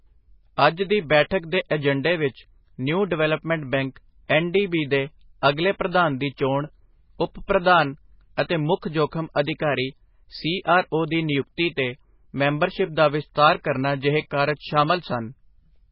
ਅੱਜ ਦੀ ਬੈਠਕ ਦੇ ਏਜੰਡੇ ਵਿੱਚ ਨਿਊ ਡਿਵੈਲਪਮੈਂਟ ਬੈਂਕ ਐੱਨਡੀਬੀ ਦੇ ਅਗਲੇ ਪ੍ਰਧਾਨ ਦੀ ਚੋਣ, ਉਪ ਪ੍ਰਧਾਨ ਅਤੇ ਮੁੱਖ ਜੋਖ਼ਮ ਅਧਿਕਾਰੀ ਸੀਆਰਓ ਦੀ ਨਿਯੁਕਤੀ ਤੇ ਮੈਂਬਰਸ਼ਿਪ ਦਾ ਵਿਸਤਾਰ ਕਰਨਾ ਜਿਹੇ ਕਾਰਜ ਸ਼ਾਮਲ ਸਨ।